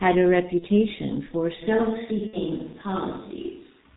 had a reputation for self-seeking policies.